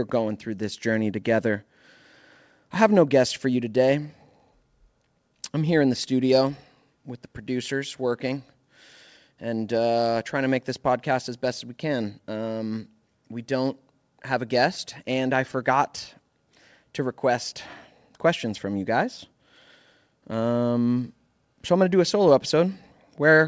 going through this journey together. I have no guest for you today. I'm here in the studio with the producers working and uh, trying to make this podcast as best as we can. Um, we don't have a guest, and I forgot to request questions from you guys. Um, so I'm going to do a solo episode where